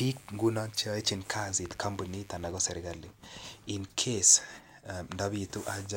bik Che yachin kasit kampunit anan ko serkali incase ndo bitu